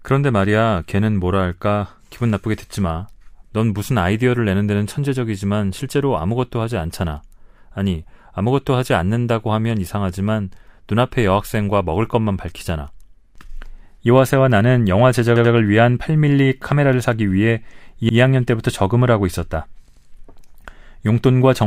그런데 말이야, 걔는 뭐라 할까? 기분 나쁘게 듣지 마. 넌 무슨 아이디어를 내는 데는 천재적이지만 실제로 아무것도 하지 않잖아. 아니, 아무것도 하지 않는다고 하면 이상하지만 눈앞의 여학생과 먹을 것만 밝히잖아. 이와세와 나는 영화 제작을 위한 8밀리 카메라를 사기 위해 2학년 때부터 저금을 하고 있었다. 용돈과